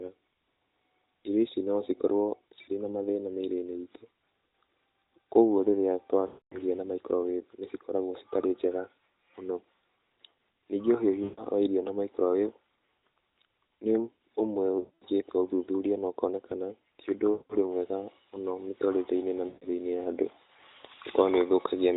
Irio ici no cikorwo cirĩ na mathĩna mĩrĩ-inĩ itũ kũguo rĩrĩa twacihiũhia na microwave nĩ cikoragwo citarĩ njega mũno, ningĩ ũhiũhia wa irio na microwave nĩ ũmwe wĩkĩtwo ũthuthuria na ũkonekana ti ũndũ ũrĩ mwega mũno mĩtũrĩre-inĩ na mĩrĩ-inĩ ya andũ, gũkorwo nĩ ũthũkagia